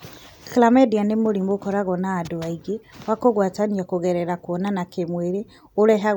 Chlamydia nĩ mũrimũ ũkoragwo na andũ aingĩ wa kũgwatanio kũgerera kũonana kĩmwĩrĩ ũrehagwo